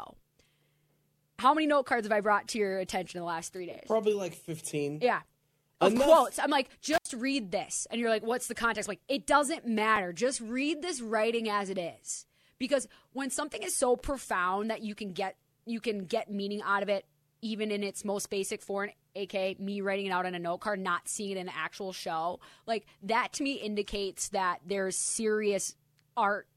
How many note cards have I brought to your attention in the last three days? Probably like fifteen. Yeah. Of Enough. quotes. I'm like, just read this. And you're like, what's the context? I'm like, it doesn't matter. Just read this writing as it is. Because when something is so profound that you can get you can get meaning out of it even in its most basic form A.K. me writing it out on a note card, not seeing it in an actual show, like that to me indicates that there's serious art